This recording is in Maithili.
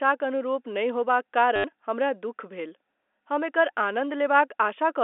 आशाक अनुरूप नहि होएबाक कारण हमरा दुख भेल। हम एकर आनन्द लेबाक आशा कऽ